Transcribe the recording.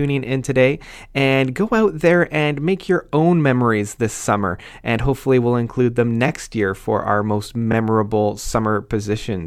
tuning in today and go out there and make your own memories this summer. And hopefully, we'll include them next year for our most memorable summer positions.